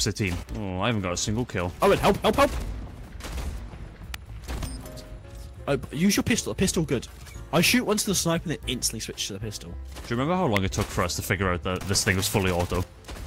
opposite team. Oh, I haven't got a single kill. Owen, oh, help, help, help! Oh, use your pistol. A pistol, good. I shoot once to the sniper and it instantly switches to the pistol. Do you remember how long it took for us to figure out that this thing was fully auto?